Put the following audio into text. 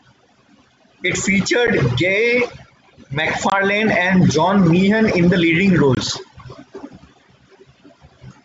It featured Gaye MacFarlane and John Meehan in the leading roles.